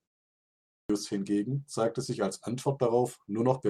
Tiberius hingegen zeigte sich als Antwort darauf nur noch